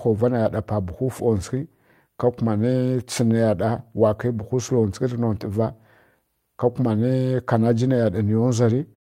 hova nai ya ɗa pa buhu mfwonwtsughi ka kumanǝ tsǝn nai ya ɗa nza kau buhu sǝlawntsukǝ rǝ nontǝ va ka kumanǝ kanaji nai ya ɗa niya wzari